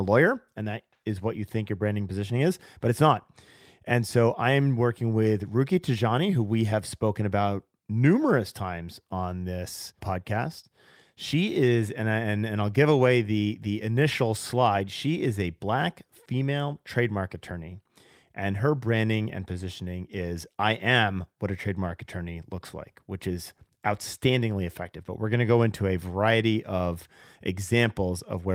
lawyer, and that is what you think your branding positioning is, but it's not. And so I am working with Ruki Tajani, who we have spoken about numerous times on this podcast. She is, and I, and and I'll give away the the initial slide. She is a black female trademark attorney. And her branding and positioning is I am what a trademark attorney looks like, which is outstandingly effective. But we're going to go into a variety of examples of where